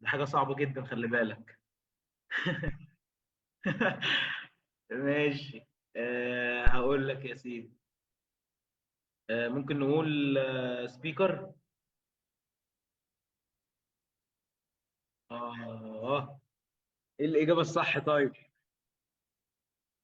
دي حاجة صعبة جدا خلي بالك ماشي آه هقول لك يا سيدي آه ممكن نقول آه سبيكر اه آه. ايه الإجابة الصح طيب